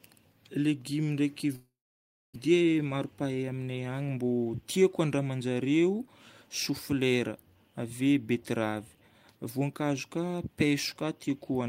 Légume ndraiky dia maro mpahay aminay agny mbô tiako handraman-jareo: chou flera, ave bétterave. Voankazo ka, paiso ka tiako